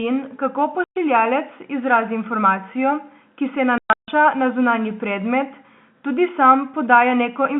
kako pošiljalec izrazi informacijo, ki se nanaša na zunanji predmet, tudi sam podaja neko